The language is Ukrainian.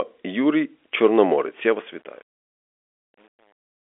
Юрій Чорноморець. Я вас вітаю. Вітаю всіх.